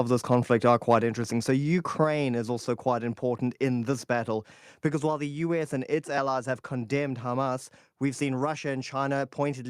this conflict are quite interesting. So, Ukraine is also quite important in this battle because while the US and its allies have condemned Hamas, we've seen Russia and China pointedly